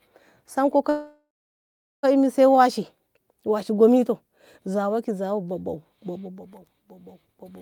sanko me sai washi washi gomito zawa ki zawa bobo bobbo bobo ta